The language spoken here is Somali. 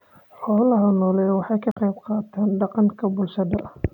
Xoolaha nooli waxa ay ka qayb qaataan dhaqanka bulshada.